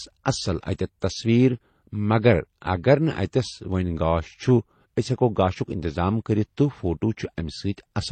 اصٕل اتٖیٚتھ تصویر مگر اگر نہٕ اتیٚس وۄنۍ گاش چھُ أسۍ ہیٚکو گاشُک انتظام کٔرِتھ تہٕ فوٹو چھِ امہِ سۭتۍ اصٕل